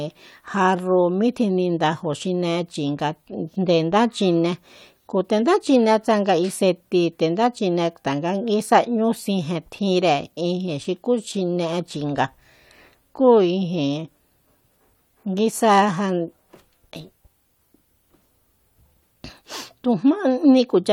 jarru mitjinindaju xineꞌe chinga nde ndá chine kju nde ndá chine tsanga iseti nde ndá chine tanga nguisa ꞌñu sijen tjinre ijin xukú xineꞌe chinga kú ijin nguisa je tujmáni kuacha